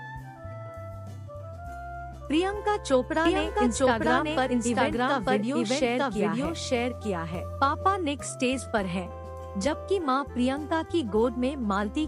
प्रियंका चोपड़ा ने इंस्टाग्राम पर इवेंट का वीडियो शेयर किया है पापा निक स्टेज पर है जबकि माँ प्रियंका की गोद में मालती